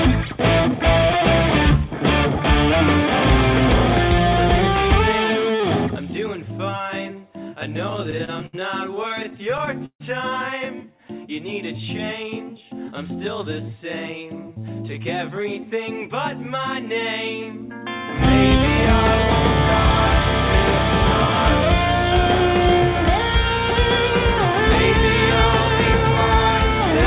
I know that I'm not worth your time. You need a change, I'm still the same. Took everything but my name.